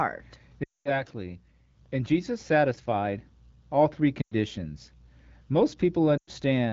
heart. Exactly. And Jesus satisfied all three conditions. Most people understand